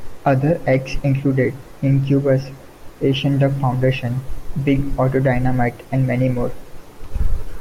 Other acts included: Incubus, Asian Dub Foundation, Big Audio Dynamite and many more.